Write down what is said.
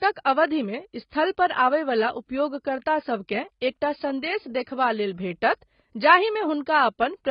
अवधिमे स्थलपर आबयवला उपयोगकर्तासबकेँ एकटा सन्देश देखबा लेल भेटत जाहिमे हुनका अपन